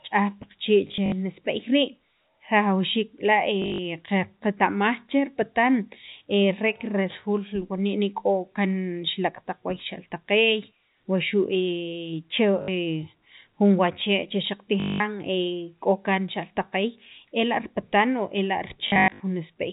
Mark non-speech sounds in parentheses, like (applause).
pi qe qachii' che jun sipe'y rii', rajawxiik (hesitation) qaqeta'maj che ripatan re karelsujul wani' ne k'o kaan xalak' taj waay xa'l taq qeey, waxu' (hesitation) che (hesitation) jun wachee' che xaq tijan k'o kaan xa'l taq qeey ela' ripataan o ela' richaak jun sipe'y